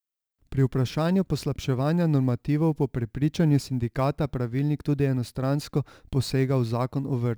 Pri vprašanju poslabševanja normativov po prepričanju sindikata pravilnik tudi enostransko posega v zakon o